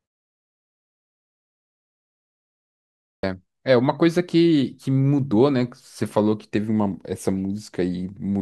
é. É uma coisa que, que mudou, né? que Você falou que teve uma, essa música e